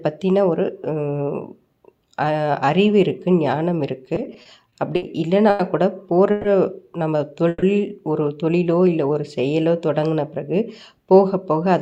பற்றின ஒரு அறிவு இருக்குது ஞானம் இருக்குது அப்படி இல்லைனா கூட போகிற நம்ம தொழில் ஒரு தொழிலோ இல்லை ஒரு செயலோ தொடங்கின பிறகு போக போக அதை